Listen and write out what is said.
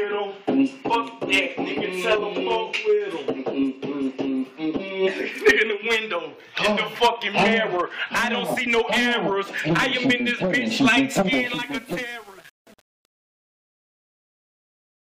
kill them. Fuck that nigga. Tell them fuck with them. in the window, in the fucking mirror. I don't see no errors. I am in this bitch like skin like a terrorist. Get embarrassed no fucking